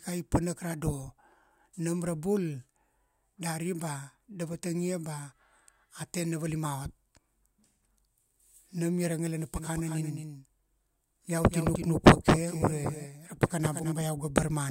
tikai i panak ra do. Nam ra bul dari ba da vatangia ba a tena valimaot. Nam ia ra ngalana pakana nin iau ti nuknuk vake ure ra pakana bung ba iau ga barmana.